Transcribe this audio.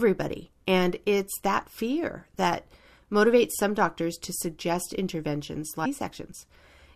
everybody. And it's that fear that motivates some doctors to suggest interventions C sections.